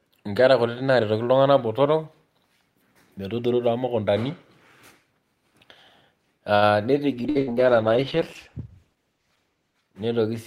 Nkera kutitik naretok iltunganak botorok metuturu too mukuntani aa nitigirieki inkera naishir ,nitoki